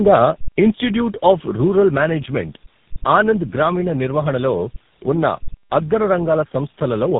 institute of rural management Anand గ్రామీణ నిర్వహణలో ఉన్న అగ్ర రంగాల సంస్థలలో